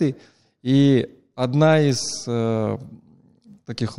И одна из э, таких